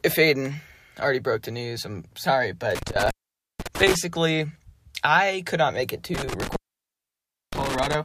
if Aiden already broke the news, I'm sorry, but basically, I could not make it to